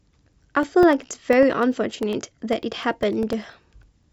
I feel like it's very unfortunate that it happened